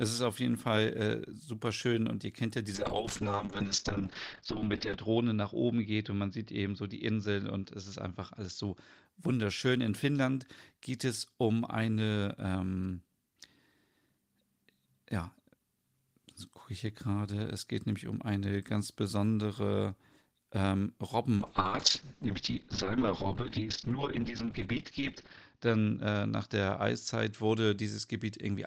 es ist auf jeden Fall äh, super schön und ihr kennt ja diese Aufnahmen, wenn es dann so mit der Drohne nach oben geht und man sieht eben so die Insel und es ist einfach alles so wunderschön. In Finnland geht es um eine, ähm, ja, gucke ich hier gerade, es geht nämlich um eine ganz besondere ähm, Robbenart, nämlich die Seimer-Robbe, die es nur in diesem Gebiet gibt. Dann äh, nach der Eiszeit wurde dieses Gebiet irgendwie